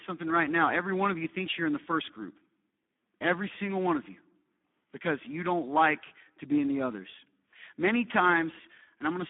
something right now. Every one of you thinks you're in the first group, every single one of you, because you don't like to be in the others. Many times, and I'm going to